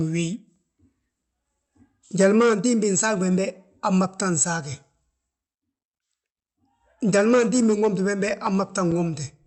ngi wiiyi, njali ma antimbi nsaagi bembe, hamma bta nsaage. Njali ma antimbi nwomte, hamma, bta nwomte,